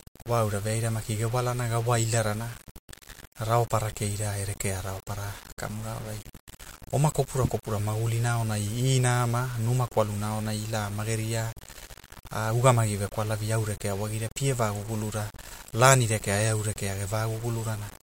wa aura veaira maki ge walana ga wailarana, raopara keira e rekea, raopara, kamura aorai. Oma kopura kopura magulina aonai ina ama numa kwaluna aonai ila mageria. a- ugamagi vekwalavi au rekea wagira pie va gugulura, lani rekea e au rekea ge va gugularana,